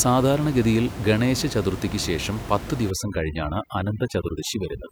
സാധാരണഗതിയിൽ, ഗണേശ ചതുർത്ഥിക്ക് ശേഷം പത്ത് ദിവസം കഴിഞ്ഞാണ് അനന്ത ചതുർദശി വരുന്നത്.